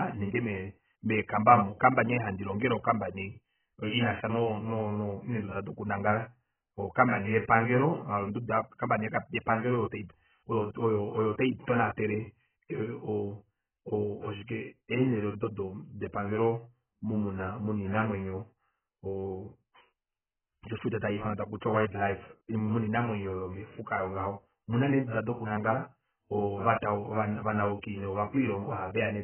nenge meekamba aamo o company ei handilongele o company inasha nee no- no neenduda dokunangala o company yepangelo maala onduda o company yepangelo oyo tai oyo taitonatelo o- o oshike eenele odo depangelo omu muna iinamwenyo oo shoo osho uwete tayuufanwa takuti wild life muna iinamwenyo yomeefuka oyo ngaho omuna nee eenduda dokunangala ovatau ovanuki novakwiilongo ohaveya nee